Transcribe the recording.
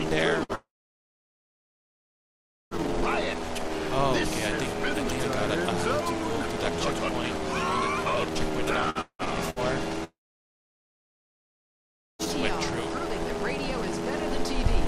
there or riot. Oh, okay, I think, I think I got it. I had uh, to go to that checkpoint. The, the checkpoint that I went through before. almost went through.